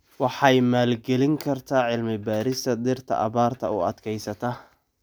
Waxay maalgelin kartaa cilmi-baarista dhirta abaarta u adkeysata.